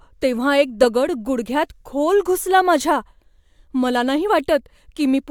तेव्हा एक दगड गुडघ्यात खोल घुसला माझ्या. मला नाही वाटत की मी